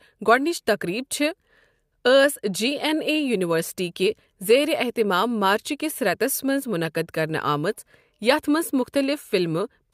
گۄڈنِچ تقریب چھ ۔ ٲس جی این اے یونیورسٹی کہ زیرِِ اہتمام مارٕچ کس رؠتَس مَنٛز مُنَقٕد کرنہٕ آمٕژ یَتھ مَنٛز مُختَلِف فلمہٕ